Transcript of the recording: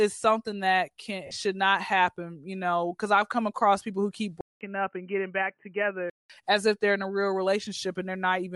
is something that can should not happen you know because i've come across people who keep breaking up and getting back together as if they're in a real relationship and they're not even